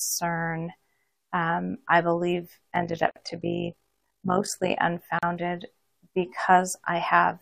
concern, um, I believe ended up to be mostly unfounded because I have